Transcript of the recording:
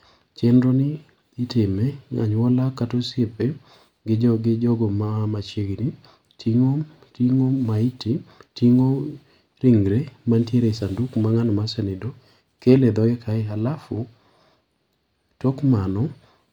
Chenroni itime anyuola kata osiepe gi jog jogo ma a machiegni. Ting'o maiti ting'o ringre mantiere sanduku mar ng'ano mosenindo kele dhogee kae alafu. Tok mano